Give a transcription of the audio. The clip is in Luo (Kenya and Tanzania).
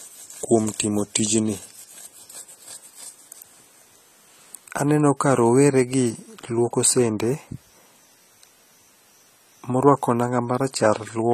kuom timo tijni. Aneno ka roweregi luoko sende, morwako nanga marachar